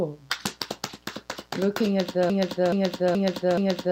looking at the